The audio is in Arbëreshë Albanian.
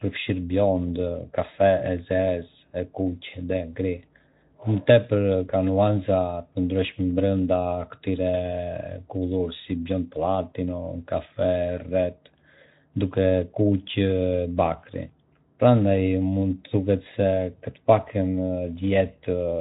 përfshirë biond, kafe, e zezë, e kuqe dhe gri. Për më tepër, ka nuanca të ndryshme brenda këtyre ngjyrave, si biond platini, kafe e errët dhe e kuqe bakri. Prandaj, mund të thuhet se ka të paktën dhjetë